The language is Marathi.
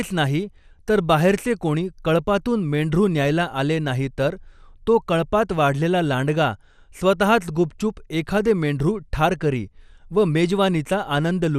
नाही, तर बाहेरचे कोणी कळपातून मेंढरू न्यायला आले नाही तर, तो कळपांत वाढलेला लांडगा, स्वतच गुपचूप एखादे मेंढरू ठार करी, व मेजवानीचा आनंद